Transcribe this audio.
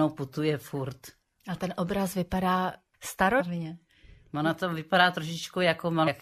putuje furt. A ten obraz vypadá starodávně. Ona to vypadá trošičku jako maloval